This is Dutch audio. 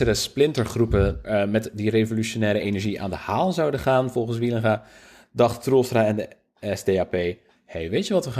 splintergroepen eh, met die revolutionaire energie aan de haal zouden gaan, volgens Wielenga, dacht Troelstra en de SDAP: hey, weet je wat we gaan